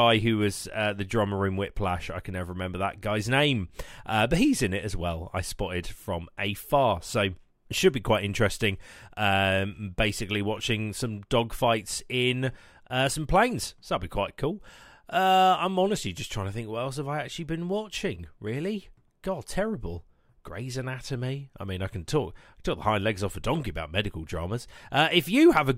guy who was uh, the drummer in Whiplash, I can never remember that guy's name. Uh, but he's in it as well, I spotted from afar. So should be quite interesting. Um, basically, watching some dogfights in uh, some planes. So that'd be quite cool. Uh, I'm honestly just trying to think what else have I actually been watching. Really? God, terrible. Grey's Anatomy. I mean, I can talk. I took the hind legs off a donkey about medical dramas. Uh, if you have a